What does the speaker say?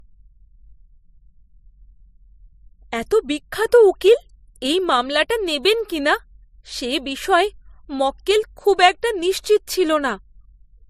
এত বিখ্যাত উকিল এই মামলাটা নেবেন কি না, সে বিষয়ে মক্কেল খুব একটা নিশ্চিত ছিল না।